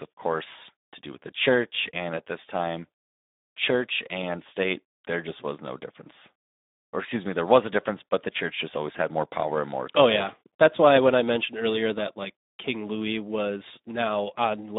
of course to do with the church, and at this time, church and state there just was no difference, or excuse me, there was a difference, but the church just always had more power and more. Goals. Oh yeah, that's why when I mentioned earlier that like King Louis was now on